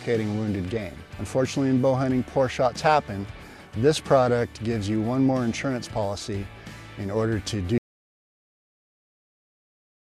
locating wounded game. Unfortunately in bow hunting, poor shots happen. This product gives you one more insurance policy in order to do